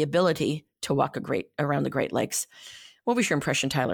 ability to walk great, around the Great Lakes. What was your impression, Tyler?